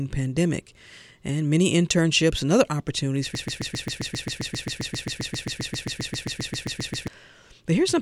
pandemic. And many internships and other opportunities for But here's